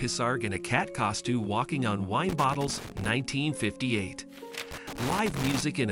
Pissarg in a cat costume walking on wine bottles, 1958. Live music in